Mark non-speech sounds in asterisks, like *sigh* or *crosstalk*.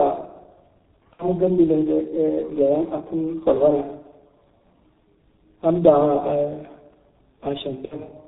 gɨnnide eh kɨn kwal wana, am dangha *hesitation* a shendam,